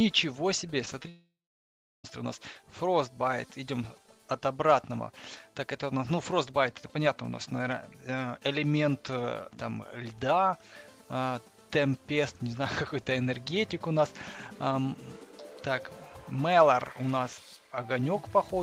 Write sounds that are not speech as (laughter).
Ничего себе, смотрите, монстры у нас. Фростбайт, идем от обратного. Так, это у нас, ну, Фростбайт, это понятно, у нас, наверное, э, элемент э, там льда, Темпест, не знаю, (laughs) какой-то энергетик у нас. Так, Мелор у нас огонек, походу,